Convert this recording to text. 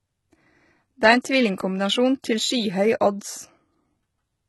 Det er en tvillingkombinasjon til skyhøy odds.